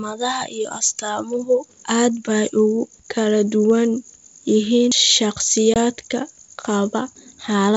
Calaamadaha iyo astaamuhu aad bay ugu kala duwan yihiin shakhsiyaadka qaba xaaladdan.